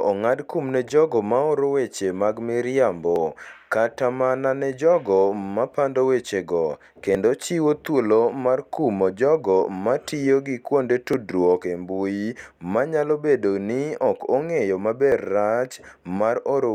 ong'ad kum ne jogo ma oro "weche mag miriambo" kata mana ne jogo ma pando wechego, kendo chiwo thuolo mar kumo jogo ma tiyo gi kuonde tudruok e mbui manyalo bedo ni ok ong'eyo maber rach mar oro